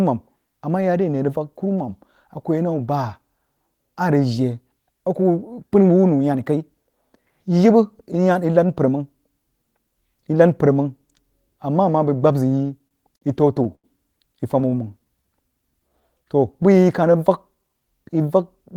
kurumam a mah sid re neh a rig vak kurumam a mah sid re neh a rig vak kurumam a mah ya re neh a rig vak kuruman a kuh yi nah wuh bah a rig jie a lah pəin wuh nou-gani kai jibə yi yan yo lad npər mang yi lad npər mang a mah bəi gbab zəg yi yi təu-təu yi fam wuh mang toh buh yí yi kah rig vak